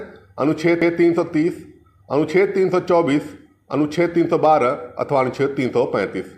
अनुच्छेद 330, अनुच्छेद 324, अनुच्छेद 312 अथवा अनुच्छेद 335।